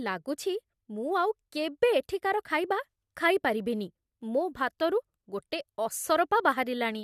ଲାଗୁଛି ମୁଁ ଆଉ କେବେ ଏଠିକାର ଖାଇବା ଖାଇପାରିବିନି, ମୋ' ଭାତରୁ ଗୋଟେ ଅସରପା ବାହାରିଲାଣି ।